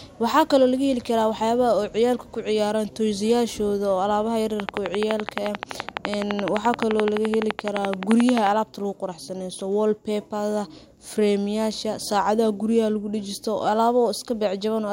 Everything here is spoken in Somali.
waxa kalo lagaxeli karaa waxyabaxa oo ciyalka kuciyaran, mesayadhoda oo alabaha ilmaha yaryarka ee ciyalka ah, een waxakalo lagaxelikaraa guriyaxa alabta laguquraxsanesto, wall paper, frame yasha sacadaxa guriyaxa lagudajisto, alabo iskabec jawan , oo